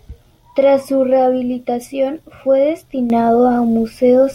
Tras su rehabilitación fue destinado a Museo